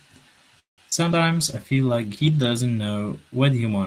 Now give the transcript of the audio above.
Sometimes I feel like he doesn’t know what he wants